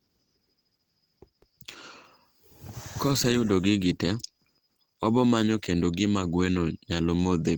Koseyudo gigi te, obo manyo kendo gima gweno nyalo modhe